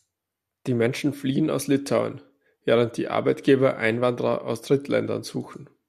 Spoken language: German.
Die Menschen fliehen aus Litauen, während die Arbeitgeber Einwanderer aus Drittländern suchen.